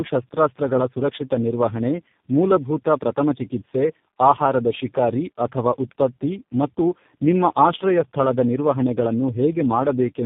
ಶಸ್ತ್ರಾಸ್ತ್ರಗಳ ಸುರಕ್ಷಿತ ನಿರ್ವಹಣೆ, ಮೂಲಭೂತ ಪ್ರಥಮ ಚಿಕಿತ್ಸೆ, ಆಹಾರದ ಶಿಕಾರಿ ಅಥವಾ ಉತ್ಪತ್ತಿ ಮತ್ತು ನಿಮ್ಮ ಆಶ್ರಯ ಸ್ಥಳದ ನಿರ್ವಹಣೆಗಳನ್ನು ಹೇಗೆ ಮಾಡಬೇಕೆಂಬುದನ್ನು